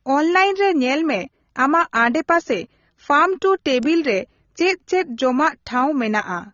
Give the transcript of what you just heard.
Online ᱨᱮ ᱧᱮᱞ ᱢᱮ ᱟᱢᱟᱜ ᱟᱰᱮᱯᱟᱥᱮ ᱯᱷᱟᱢᱼᱴᱩᱼᱴᱮᱵᱤᱞ ᱨᱮ ᱪᱮᱫ ᱪᱮᱫ ᱡᱚᱢᱟᱜ ᱴᱷᱟᱶ ᱢᱮᱱᱟᱜᱼᱟ ᱾